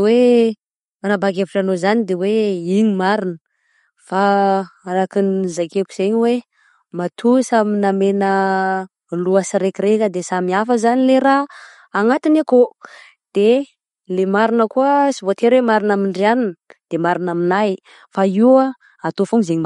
oe fanapa-kevitranao zany de hoe igny no marina fa araka ny zakaiko zegny hoe matoa samy nomegna loha siraikaraika de samy hafa zany le raha agnatiny, akao de le marina koa sy voatery oe marina amindry ianona de marina aminahy fa io atao fôgna ze